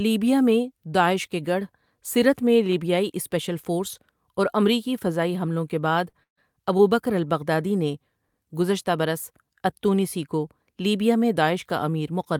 Libya میں Daesh کے گڑھ سرت میں لیبیائی اسپیشل فورس اور امریکی فضائی حملوں کے بعد ابوبکر البغدادی نے گزشتہ برس التونسی کو لیبیا میں داعش کا امیر مقرر